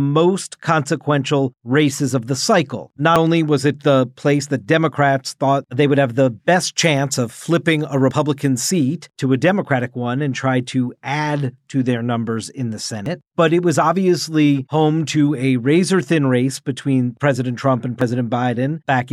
most consequential races of the cycle. Not only was it the place that Democrats thought they would have the best chance of flipping a Republican seat to a Democratic one and try to add to their numbers in the Senate, but it was obviously home to a razor thin race between President Trump and President Biden back